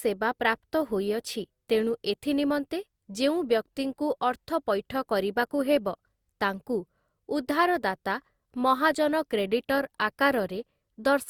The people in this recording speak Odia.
ସେବା ପ୍ରାପ୍ତ ହୋଇଅଛି ତେଣୁ ଏଥିନିମନ୍ତେ ଯେଉଁ ବ୍ୟକ୍ତିଙ୍କୁ ଅର୍ଥପୈଠ କରିବାକୁ ହେବ ତାଙ୍କୁ ଉଧାରଦାତା ମହାଜନ କ୍ରେଡିଟର୍ ଆକାରରେ